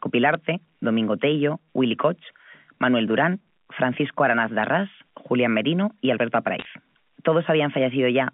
Pilarte, Domingo Tello, Willy Koch, Manuel Durán, Francisco Aranaz Darrás, Julián Merino y Alberto Apraiz. Todos habían fallecido ya,